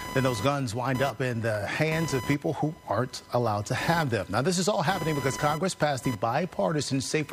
Then those guns wind up in the hands of people who aren't allowed to have them. Now, this is all happening because Congress passed the Bipartisan Safer